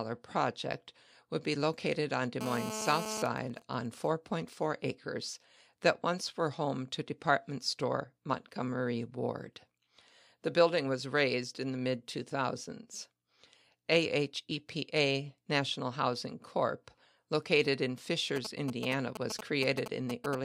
project would be located on Des Moines' south side on 4.4 acres that once were home to department store Montgomery Ward. The building was razed in the mid 2000s. AHEPA National Housing Corp., located in Fishers, Indiana, was created in the early